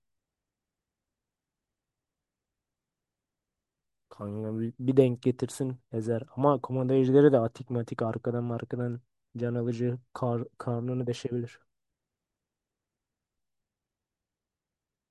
Kanka bir, bir denk getirsin ezer. Ama komodo ejderi de atik matik arkadan markadan can alıcı kar, karnını deşebilir.